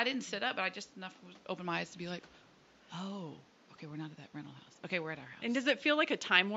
didn't sit up, but I just enough opened my eyes to be like, oh, okay, we're not at that rental house. Okay, we're at our house. And does it feel like a time